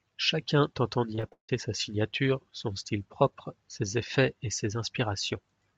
Chacun tentant d'y apporter sa signature, son style propre, ses effets et ses inspirations.